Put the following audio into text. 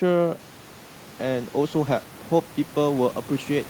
nature and also help hope people were appreciate